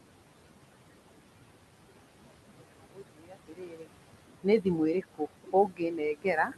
wa thimũ. Rĩu nĩ ngũhoyaga ũnjĩre atĩ rĩ, nĩ thimũ ĩrĩkũ ũngĩnengera,